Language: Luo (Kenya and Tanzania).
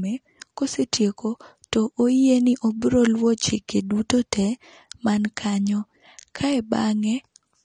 kosetieko to oyie ni obiro luwo chike duto te ma ni kanyo. Kae bang'e